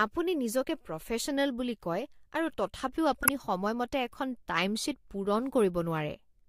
আপুনি নিজকে প্ৰফেশ্যনেল বুলি কয় আৰু তথাপিও আপুনি সময়মতে এখন টাইমশ্বীট পূৰণ কৰিব নোৱাৰে।